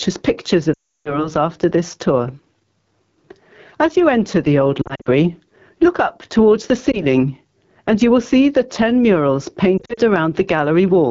pictures of after this tour. As you enter the Old Library, look up towards the ceiling and you will see the 10 murals painted around the gallery